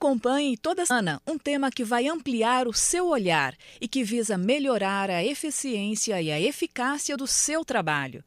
Acompanhe toda semana um tema que vai ampliar o seu olhar e que visa melhorar a eficiência e a eficácia do seu trabalho.